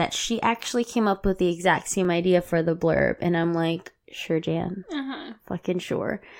that she actually came up with the exact same idea for the blurb. And I'm like, sure, Jan, uh-huh. fucking sure.